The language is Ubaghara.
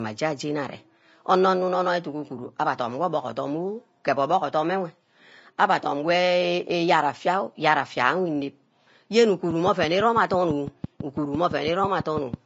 mma jeni-jeni arear onor inoir- noir ifu, abheh adorm wor obuck odum oh, kebeh obuck odum enwe, abbe adum wor iyad affia, yad affiar wor inep yene uguru meh ouem irome adorn oh, uguru meh ouen irome- adorn oh,